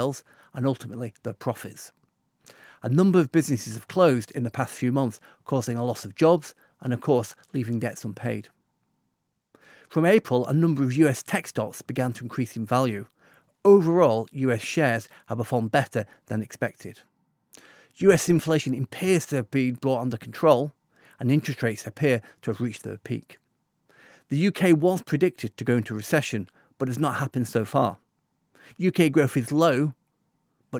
and ultimately their profits. A number of businesses have closed in the past few months, causing a loss of jobs and, of course, leaving debts unpaid. From April, a number of US tech stocks began to increase in value. Overall, US shares have performed better than expected. US inflation appears to have been brought under control, and interest rates appear to have reached their peak. The UK was predicted to go into recession, but has not happened so far. UK growth is low, but